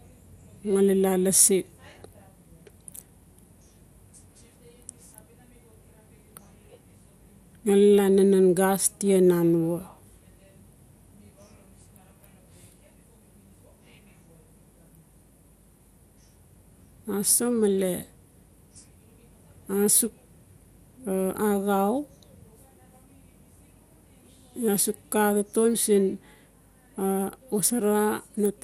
ngali laa lasi gelu la nanan gas tia nanua aso male asuk axau iaa suk xa taton siin xosara no